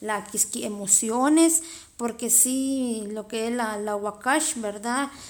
la kiemociones porque sí lo que es la la waakax verda